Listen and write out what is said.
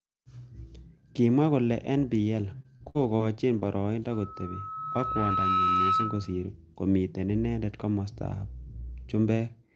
Kimwa kole NBL kokochin boroindo kotebi ak.kwodonyi missing kosir Komitei inendet kimosta ab chumbek